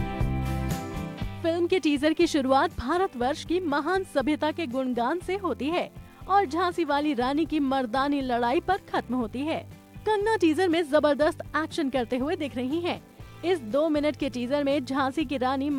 Film के teaser की शुरुआत भारतवर्ष की महान सभ्यता के गुणगान से होती है और झांसी वाली रानी की मर्दानी लड़ाई पर खत्म होती है कंगना टीजर में जबरदस्त एक्शन करते हुए दिख रही हैं। इस दो मिनट के टीजर में झांसी की रानी